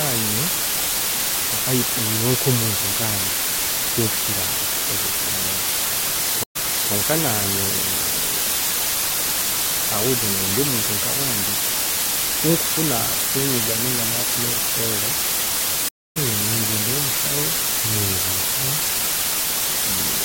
zaabonera obukya oburofa